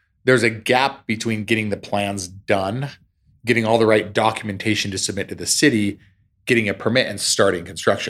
there's a gap between getting the plans done, getting all the right documentation to submit to the city, getting a permit and starting construction.